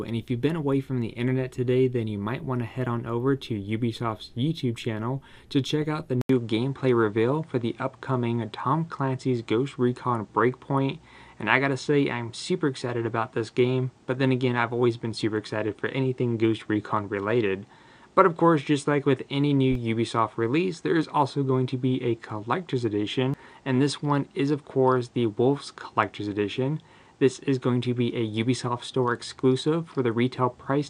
and if you've been away from the internet today then you might want to head on over to Ubisoft's YouTube channel to check out the new gameplay reveal for the upcoming Tom Clancy's Ghost Recon Breakpoint and I gotta say I'm super excited about this game but then again I've always been super excited for anything Ghost Recon related. But of course just like with any new Ubisoft release there is also going to be a collector's edition and this one is of course the Wolf's Collector's Edition. This is going to be a Ubisoft Store exclusive for the retail price